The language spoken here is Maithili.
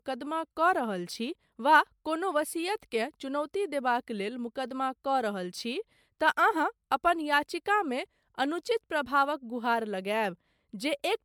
मुकदमा कऽ रहल छी वा कोनो वसीयतकेँ चुनौती देबाक लेल मुकदमा कऽ रहल छी तँ अहाँ अपन याचिकामे अनुचित प्रभावक गुहार लगायब, जे